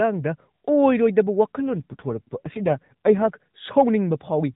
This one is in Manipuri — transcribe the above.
ꯃꯇꯥꯡꯗ ꯑꯣꯏꯔꯣꯏꯗꯕ ꯋꯥꯈꯜꯂꯣꯟ ꯄꯨꯊꯣꯔꯛꯄ ꯑꯁꯤꯗ ꯑꯩꯍꯥꯛ ꯁꯥꯎꯅꯤꯡꯕ ꯐꯥꯎꯋꯤ ꯫